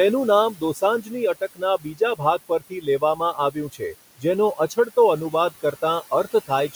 તેનું નામ દોસાંઝની અટકના બીજા ભાગ પરથી લેવામાં આવ્યું છે, જેનો અછડતો અનુવાદ કરતાં અર્થ થાય